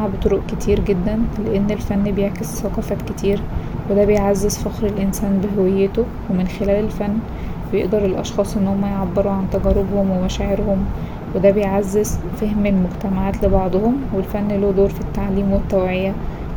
بطرق كتير جدا لأن الفن بيعكس ثقافات كتير وده بيعزز فخر الإنسان بهويته ومن خلال الفن بيقدر الأشخاص إن هما يعبروا عن تجاربهم ومشاعرهم وده بيعزز فهم المجتمعات لبعضهم والفن له دور في التعليم والتوعية